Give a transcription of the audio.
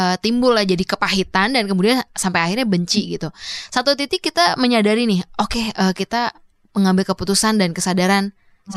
uh, timbul lah jadi kepahitan dan kemudian sampai akhirnya benci gitu satu titik kita menyadari nih oke okay, uh, eh, kita mengambil keputusan dan kesadaran